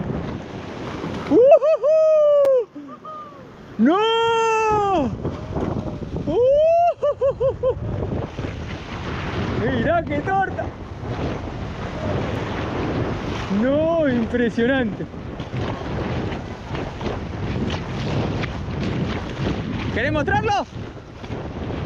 ¡Uh! ¡No! ¡Uh! ¡Mirá qué torta! ¡No! Impresionante. ¿Querés mostrarlo?